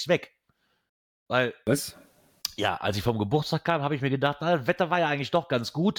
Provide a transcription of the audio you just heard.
weg. Weil. Was? Ja, als ich vom Geburtstag kam, habe ich mir gedacht, na, das Wetter war ja eigentlich doch ganz gut.